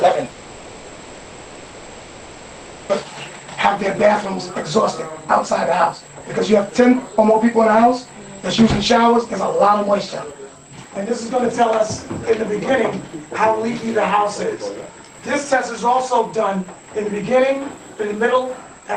11. have their bathrooms exhausted outside the house. Because you have 10 or more people in the house that's using showers, there's a lot of moisture. And this is going to tell us in the beginning how leaky the house is. This test is also done in the beginning, in the middle, and